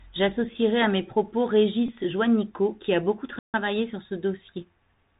J’associerai à mes propos Régis Juanico, qui a beaucoup travaillé sur ce dossier.